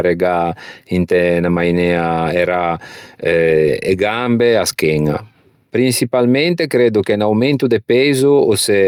carregâ inte unna mainea errâ e gambe, e a scheña. Prinçipalmente creddo che un aumento de peiso o se